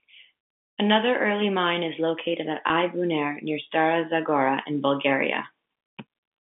Another early mine is located at Ai Bunar near Stara Zagora in Bulgaria.